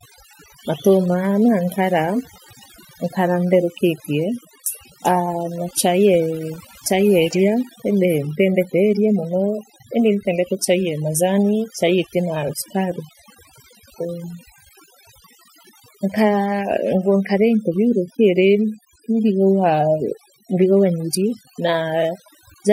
matuma naa nkara nkara ntherukitie aa na chaii yeo yeeria indi ntiendetera mono indi impendente chai ee majani chai itira sukari ou nkaa nkaria intu biu nukiri mbigagua mbigagua nyiri naa